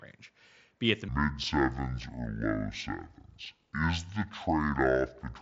range be it the mid sevens or low sevens is the trade-off